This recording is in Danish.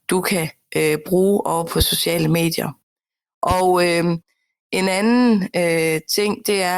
du kan øh, bruge over på sociale medier. Og øhm, en anden øh, ting, det er,